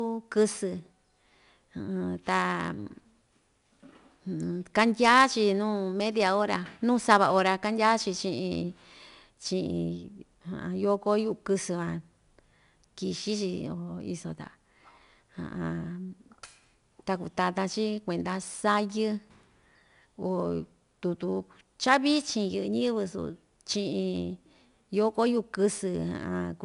kɨsɨ ta kandyaa‑chi nuu media ora, nuu sava ora kandyaa‑chi chi'in chi'in yóko yu'u kɨsɨ van kixi‑chi o iso ta ta kutatan‑chi kuenda sayɨ o tutu chavichin yɨ'ɨ ñɨvɨ su chi'i yóko yu'u kɨsɨ